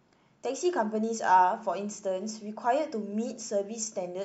taxi companies are for instance required to meet service standards